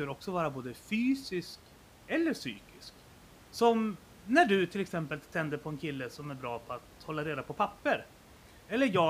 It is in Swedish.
tur också vara både fysisk eller psykisk. Som när du till exempel tänder på en kille som är bra på att hålla reda på papper. Eller jag